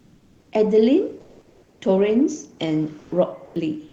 Adelia Torrence and Robley